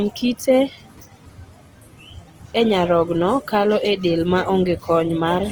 kite enyarogno kalo edel maonge kony mar